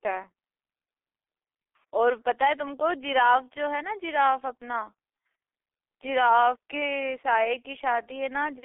है और पता है तुमको जिराफ जो है ना जिराफ अपना जिराफ के साये की शादी है ना